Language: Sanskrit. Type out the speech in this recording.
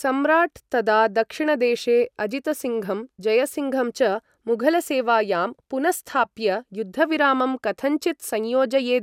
सम्राट्, तदा दक्षिणदेशे अजितसिङ्घं जयसिङ्घं च मुघलसेवायां पुनःस्थाप्य युद्धविरामं कथञ्चित् संयोजयेदेव।